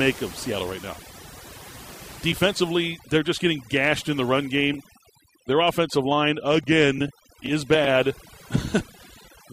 make of Seattle right now. Defensively, they're just getting gashed in the run game. Their offensive line, again, is bad.